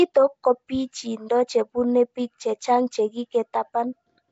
Nitok ko pichiindo chepune pik chechang' chekiketapan